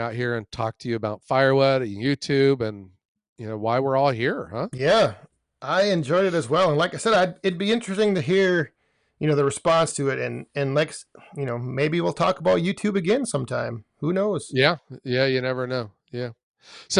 out here and talk to you about firewood and YouTube and you know why we're all here, huh? Yeah. I enjoyed it as well. And like I said, I'd, it'd be interesting to hear, you know, the response to it and and like, you know, maybe we'll talk about YouTube again sometime. Who knows? Yeah. Yeah, you never know. Yeah.